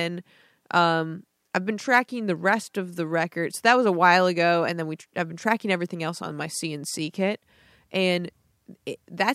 then. Um, I've been tracking the rest of the record. So that was a while ago, and then we tr- I've been tracking everything else on my CNC kit, and it, that's